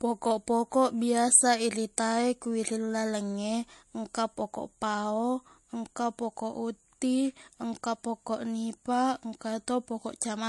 Pokok-pokok biasa irita e ko wiring lalengnge engka pokok pao engka pokok utti engka pokok nipa engkato pokok